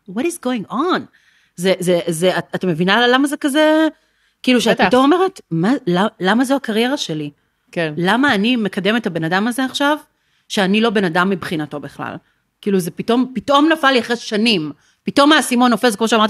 What is going on? זה, זה, זה, את, את מבינה למה זה כזה, כאילו שאת פתאום אומרת, מה, לא, למה זו הקריירה שלי? כן. למה אני מקדמת את הבן אדם הזה עכשיו, שאני לא בן אדם מבחינתו בכלל? כאילו זה פתאום, פתאום נפל לי אחרי שנים. פתאום האסימון נופס, כמו שאמרתי